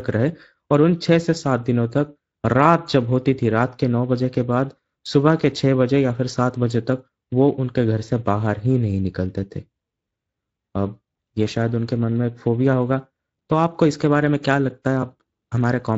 तक रहे और उन छः से सात दिनों तक रात जब होती थी रात के नौ बजे के बाद सुबह के छः बजे या फिर सात बजे तक वो उनके घर से बाहर ही नहीं निकलते थे अब ये शायद उनके मन में एक फोबिया होगा तो आपको इसके बारे में क्या लगता है आप हमारे